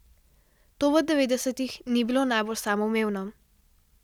To v devetdesetih ni bilo najbolj samoumevno.